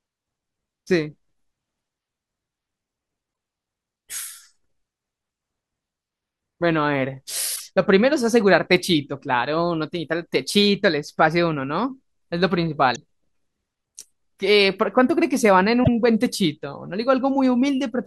Sí. Bueno, a ver. Lo primero es asegurar techito, claro. Uno tiene que el techito, el espacio de uno, ¿no? Es lo principal. eh, ¿por cuánto cree que se van en un buen techito? No digo algo muy humilde, pero